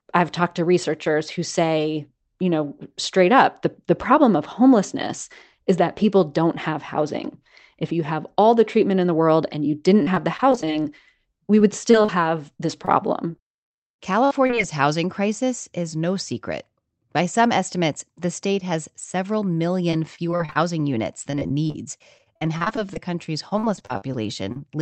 I've talked to researchers who say, you know, straight up, the, the problem of homelessness is that people don't have housing. If you have all the treatment in the world and you didn't have the housing, we would still have this problem. California's housing crisis is no secret. By some estimates, the state has several million fewer housing units than it needs and half of the country's homeless population